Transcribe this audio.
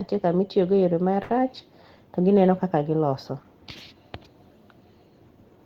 tiere kama itiyo go e yore marach to gineno kaka giloso.